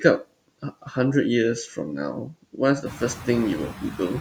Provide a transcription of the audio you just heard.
up hundred years from now what is the first thing you would Google